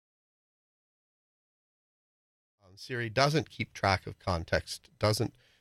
siri's not built to do that um, Siri doesn't keep track of context, doesn't,